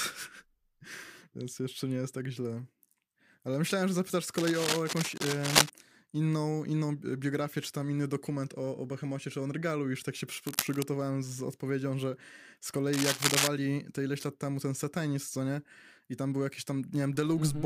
Więc jeszcze nie jest tak źle. Ale myślałem, że zapytasz z kolei o, o jakąś um, inną, inną biografię, czy tam inny dokument o, o Behemocie czy o Nergalu. Już tak się przy, przygotowałem z odpowiedzią, że z kolei jak wydawali te ileś lat temu ten Satanis, co nie? I tam był jakiś tam, nie wiem, deluxe mhm.